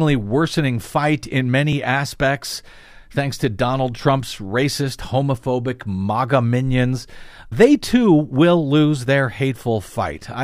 worsening fight in many aspects. Thanks to Donald Trump's racist, homophobic MAGA minions, they too will lose their hateful fight. I